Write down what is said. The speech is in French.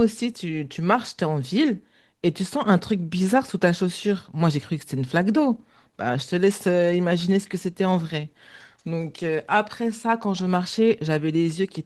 aussi, tu, tu marches, tu es en ville et tu sens un truc bizarre sous ta chaussure. Moi, j'ai cru que c'était une flaque d'eau. Bah, je te laisse euh, imaginer ce que c'était en vrai. Donc, euh, après ça, quand je marchais, j'avais les yeux qui